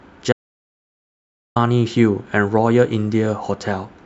Clunny Hill and Royal India Hotel